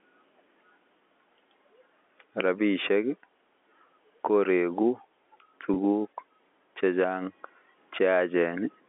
rabishek koregu tuguk chechang cheyachen